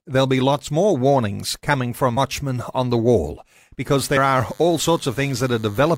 there'll be lots more warnings coming from watchman on the wall because there are all sorts of things that are developing